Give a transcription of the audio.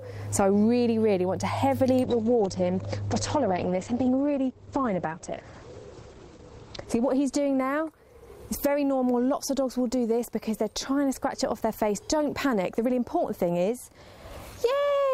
So I really, really want to heavily reward him for tolerating this and being really fine about it. See what he's doing now? very normal. Lots of dogs will do this because they're trying to scratch it off their face. Don't panic. The really important thing is, yay,